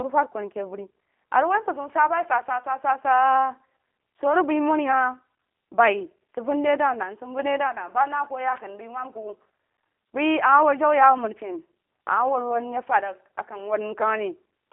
rig wud kuni keh avəri a rig wuh mpər zeun sah baí sah sah sah sah su rig bəí boni baí sid vən deh dah dah rsid yən deh dah dah ba na ku a yah kanu bəí wab ku bəí a ma wad jau nye abo nr mari ben ama wad jau wad wad wad a kang wad nkəng re